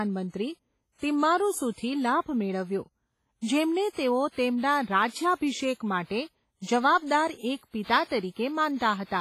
મંત્રી તિમ્મારુસુથી લાભ મેળવ્યો, જેમને તેઓ તેમના રાજ્યાભિષેક માટે જવાબદાર એક પિતા તરીકે માનતા હતા.